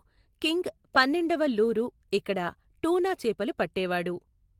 King పన్నెండవ లూరు ఇక్కడ టూనా చేపలు పట్టేవాడు.